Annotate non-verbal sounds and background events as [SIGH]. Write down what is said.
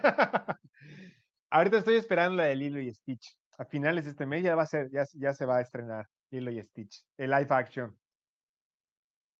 [LAUGHS] Ahorita estoy esperando la de Lilo y Stitch. A finales de este mes ya va a ser, ya, ya se va a estrenar Lilo y Stitch, el live action.